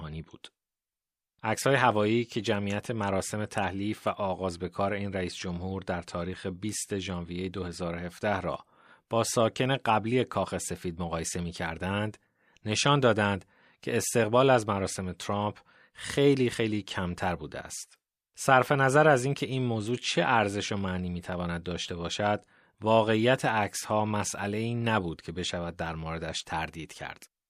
بود. عکس‌های هوایی که جمعیت مراسم تحلیف و آغاز به کار این رئیس جمهور در تاریخ 20 ژانویه 2017 را با ساکن قبلی کاخ سفید مقایسه می کردند، نشان دادند که استقبال از مراسم ترامپ خیلی خیلی کمتر بوده است. صرف نظر از اینکه این موضوع چه ارزش و معنی می تواند داشته باشد، واقعیت عکس ها مسئله این نبود که بشود در موردش تردید کرد.